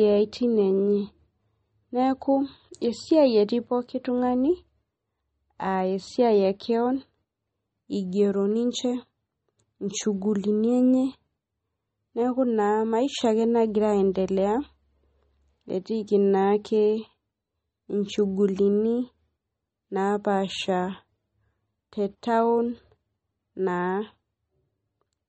siaitin enye esiaia etii oltungani esiai ekeon igero ninche nchugulini enye neaku maisha nagira aendelea etiiki nchugulini napaasha tetaun.